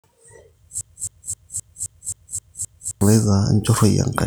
fertilizer inchoroi enkare